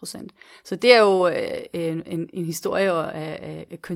procent. Så det er jo øh, en, en, en historie af øh, øh